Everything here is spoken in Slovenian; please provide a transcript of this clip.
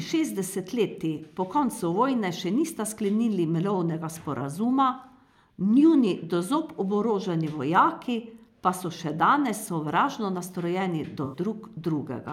šest desetletij po koncu vojne še nista sklenili mirovnega sporazuma, njuni do zob oboroženi vojaki pa so še danes sovražno nastrojeni do drug drugega.